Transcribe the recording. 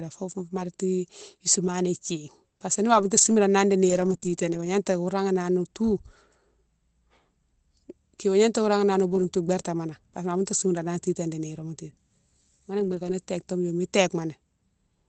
fou foune badati soumana thine parce que nima bounta simranani di niroma titane wo gnata wo raghanani tou, wo gnata wo raghanani wo bodone tou bertamo nan parce que ma bounta simranani titane di niroma tibate, ghounné bigué tétoma ni téke moni